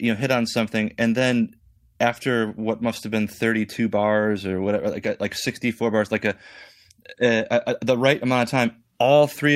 you know hit on something, and then after what must have been 32 bars or whatever like like 64 bars like a, a, a, the right amount of time all three